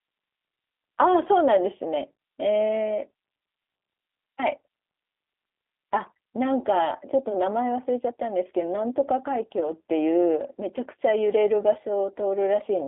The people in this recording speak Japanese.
ああ、そうなんですね。えー、はい。あ、なんか、ちょっと名前忘れちゃったんですけど、なんとか海峡っていう、めちゃくちゃ揺れる場所を通るらしいん